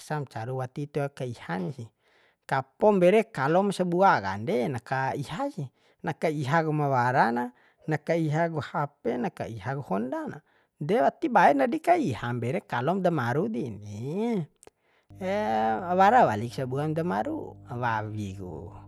caru wati tio ka ihan si kapo mbere kalom sabua kande na kaiha sih na kaiha kumawara na na kaiha ku hape na kaihak honda na de wati baen ndadi kaiham mbere kalom da maru deni wara walik sabuan damaru wawi ku